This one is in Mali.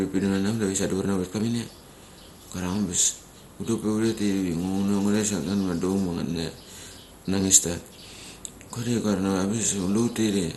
pinam nanamak da tave tisnandavar na hut ia huret klan minia, nguu guria angambas hut de hutpe huret tairivi. Ngo nguna angures ma nget ma da voung ma nangista, kule tiquarna hutia kule hut teire.